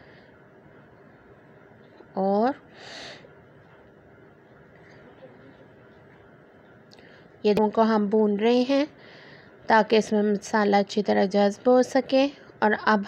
और ये को हम भून रहे हैं ताकि इसमें मसाला अच्छी तरह जज्ब हो सके और अब